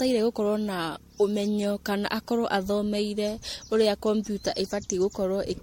gũkorwo na, ũmenyo kana akorwo athomeire, ũrĩa kompiuta ĩbatiĩ gũkorwo